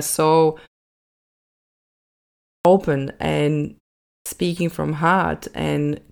so open and speaking from heart and